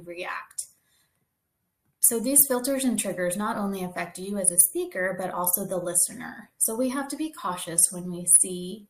react. So these filters and triggers not only affect you as a speaker, but also the listener. So we have to be cautious when we see,